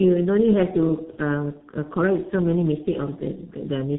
you no need have to uh uh correct so many mistakes of their their